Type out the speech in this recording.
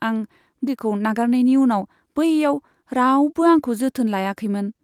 आं साख्रिखौ नागारनायनि उनाव बैआव रावबो आंखौ जोथोन लायाखैमोन,